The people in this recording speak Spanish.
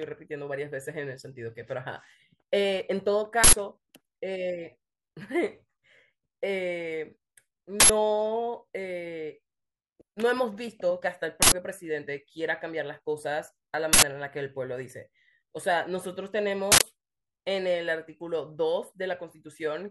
repitiendo varias veces en el sentido que, pero ajá. Eh, en todo caso, eh, eh, no, eh, no hemos visto que hasta el propio presidente quiera cambiar las cosas a la manera en la que el pueblo dice. O sea, nosotros tenemos en el artículo 2 de la Constitución